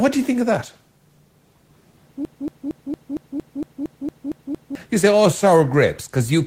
what do you think of that? You say, "Oh, sour grapes," because you